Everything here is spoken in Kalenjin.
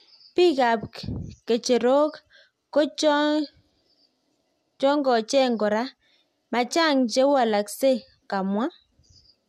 Pik ap kecherok ko chongocheng kora, machang che walaskek,"kamwa.